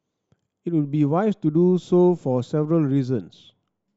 it would be wise to do so for several reasons